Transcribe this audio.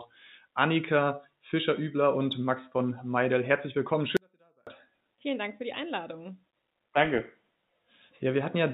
Annika Fischer Übler und Max von Meidel. Herzlich willkommen. Schön, seid. Vielen Dank für die Einladung. Danke. Ja, wir hatten ja